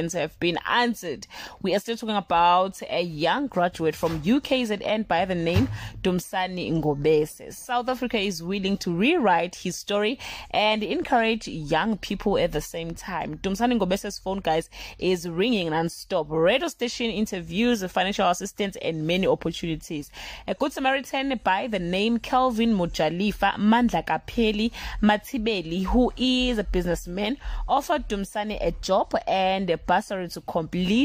have been answered. We are still talking about a young graduate from UKZN by the name Dumsani Ngobese. South Africa is willing to rewrite his story and encourage young people at the same time. Dumsani Ngobese's phone, guys, is ringing non-stop. Radio station interviews, financial assistance, and many opportunities. A good Samaritan by the name Kelvin Mochalifa Mandla Nyakapheli Matibeli, who is a businessman, offered Dumsani a job and a bursary to complete